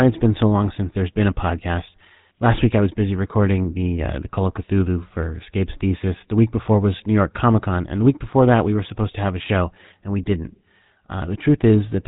it's been so long since there's been a podcast. Last week I was busy recording the uh, the Call of Cthulhu for Scape's thesis. The week before was New York Comic Con, and the week before that we were supposed to have a show, and we didn't. Uh, the truth is that